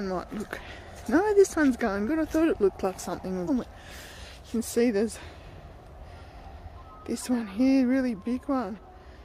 might look. No, this one's going good. I thought it looked like something wrong. But you can see there's this one here, really big one